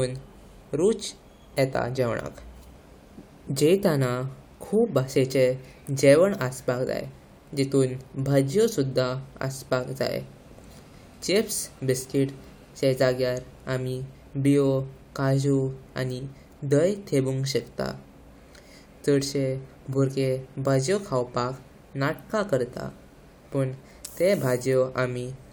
रुच येता गेवनक। गेयताना खुं प बशे चे गेवं आसपाक जाई, जितुन भाजियो सुद्धा आसपाक जाई। चिप्स, बिस्कीट चे जाग्यार आमी बियो, चाशू आनी धाई थेवुंग शकता। चड्से भुर्गें भाजियो खावपाक नाटका करता, पुं तें भाजियो आमी